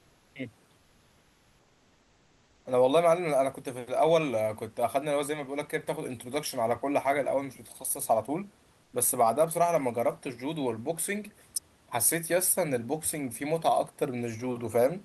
مم. انا والله يا معلم انا كنت في الاول آه، كنت اخدنا اللي هو زي ما بيقول لك كده بتاخد انتروداكشن على كل حاجه الاول مش بتتخصص على طول بس بعدها بصراحه لما جربت الجودو والبوكسنج حسيت يس ان البوكسنج فيه متعه اكتر من الجودو فاهم